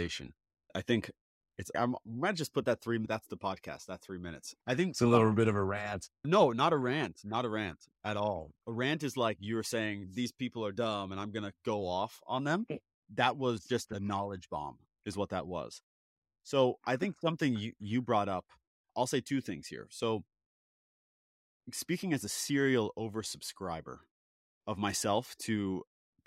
I think it's I might just put that three. That's the podcast. That three minutes. I think it's a little bit of a rant. No, not a rant. Not a rant at all. A rant is like you're saying these people are dumb, and I'm gonna go off on them. Eh. That was just a knowledge bomb, is what that was. So I think something you you brought up. I'll say two things here. So speaking as a serial oversubscriber of myself to